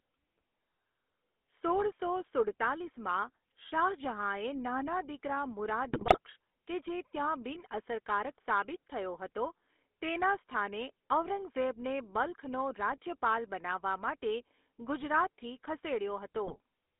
સોળસો સુડતાલીસમાં, શાહ જહાંએ, નાના દીકરા મુરાદ બક્શ, કે જે ત્યાં બિનઅસરકારક સાબિત થયો હતો, તેના સ્થાને ઔરંગઝેબને બલ્ખનો રાજ્યપાલ બનાવવા માટે ગુજરાતથી ખસેડ્યો હતો.